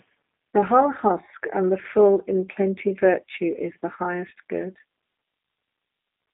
The hull husk and the full in plenty Virtue is the highest good.